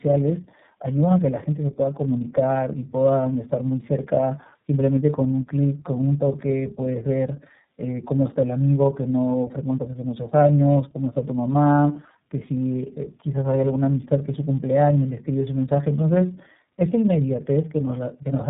sociales, ayudan a que la gente se pueda comunicar y puedan estar muy cerca, simplemente con un clic, con un toque, puedes ver eh, cómo está el amigo que no frecuentas hace muchos años, cómo está tu mamá, que si eh, quizás hay alguna amistad que es su cumpleaños, le escribes un mensaje. Entonces, esa inmediatez que nos, la- que nos